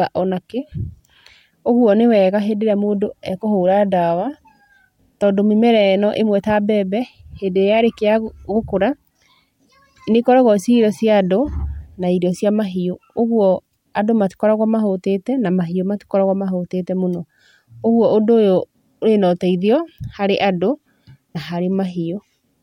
ona kĩ. Ũguo nĩ wega hĩndĩ ĩrĩa mũndũ ekũhũra dawa tondũ mĩmera ĩno ĩmwe ta mbembe hĩndĩ ĩrĩa ya rĩkia gũkũra nĩ ikoragũo ci irio cia andũ na irio cia mahiũ. Ũguo andũ matikoragũo mahũtĩte na mahiũ matikoragũo mahũtĩte mũno. Ũguo ũndũ ũyũ wĩna ũteithio harĩ andũ na harĩ mahiũ.